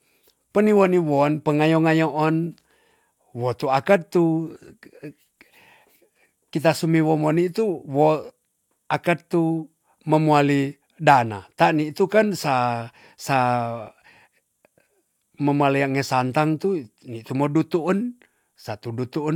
Peniwon niwon pengayo ngayoon wo akat tu kita sumiwo mo nitu wo akat tu mamuali dana. tan nitu kan sa- sa memealenge santang tu ni tu modutu en satu dutuun